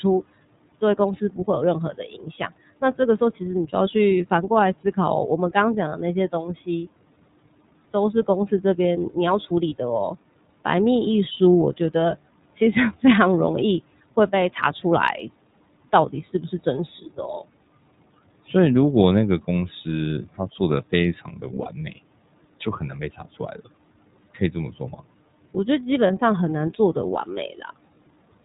出，对公司不会有任何的影响。那这个时候其实你就要去反过来思考，我们刚刚讲的那些东西。都是公司这边你要处理的哦。白密一疏，我觉得其实 非常容易会被查出来，到底是不是真实的哦。所以，如果那个公司他做的非常的完美，就很难被查出来了，可以这么说吗？我觉得基本上很难做的完美啦。